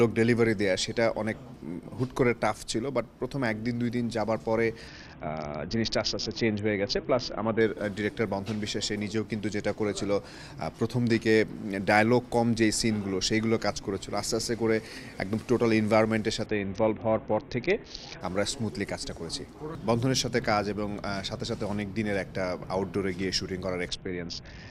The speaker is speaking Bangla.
ডেলিভারি দেয়া সেটা অনেক হুট করে টাফ ছিল বাট প্রথম একদিন দুই দিন যাবার পরে জিনিসটা আস্তে আস্তে চেঞ্জ হয়ে গেছে প্লাস আমাদের ডিরেক্টর বন্ধন বিশ্বাস সে নিজেও কিন্তু যেটা করেছিল প্রথম দিকে ডায়লগ কম যে সিনগুলো সেইগুলো কাজ করেছিল আস্তে আস্তে করে একদম টোটাল এনভায়রনমেন্টের সাথে ইনভলভ হওয়ার পর থেকে আমরা স্মুথলি কাজটা করেছি বন্ধনের সাথে কাজ এবং সাথে সাথে অনেক দিনের একটা আউটডোরে গিয়ে শুটিং করার এক্সপিরিয়েন্স